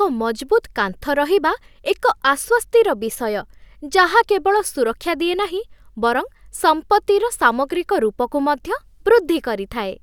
ମଜବୁତ୍ କାନ୍ଥ ରହିବା ଏକ ଆଶ୍ୱସ୍ତିର ବିଷୟ, ଯାହା କେବଳ ସୁରକ୍ଷା ଦିଏ ନାହିଁ, ବରଂ ସମ୍ପତ୍ତିର ସାମଗ୍ରିକ ରୂପକୁ ମଧ୍ୟ ବୃଦ୍ଧି କରିଥାଏ